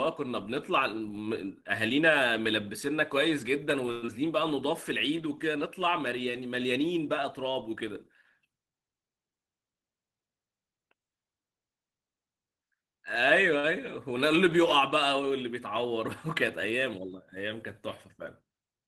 هو كنا بنطلع الم- اهالينا ملبسيننا كويس جدا ونازلين بقى نضاف في العيد وكده نطلع مرياني مليانين بقى تراب وكده ايوه ايوه ولا اللي بيقع بقى واللي بيتعور وكانت ايام والله ايام كانت تحفة فعلا